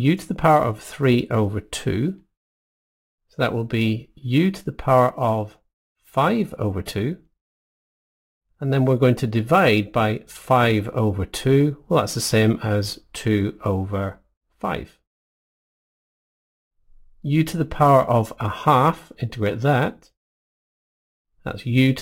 u to the power of 3 over 2. So that will be u to the power of 5 over 2. And then we're going to divide by 5 over 2. Well, that's the same as 2 over 5 u to the power of a half, integrate that. That's u to